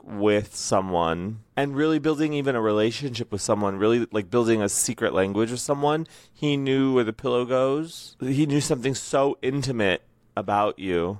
with someone and really building even a relationship with someone, really like building a secret language with someone, he knew where the pillow goes. He knew something so intimate about you.